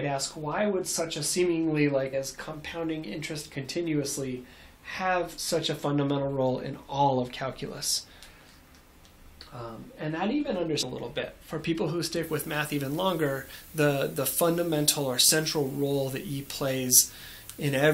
ask, why would such a seemingly like as compounding interest continuously have such a fundamental role in all of calculus? Um, and that even understates a little bit. For people who stick with math even longer, the, the fundamental or central role that E plays in